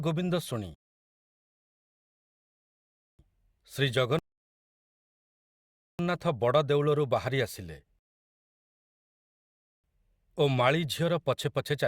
ଗୀତଗୋବିନ୍ଦ ଶୁଣି, ଶ୍ରୀଜଗନ୍ନାଥ ବଡ଼ଦେଉଳରୁ ବାହାରି ଆସିଲେ, ଓ ମାଳୀ ଝିଅର ପଛେ ପଛେ